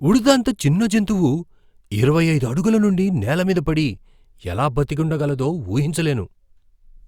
ఉడుత అంత చిన్న జంతువు ఇరవై ఐదు అడుగుల నుండి నేల మీద పడి ఎలా బతికుండగలదో ఊహించలేను.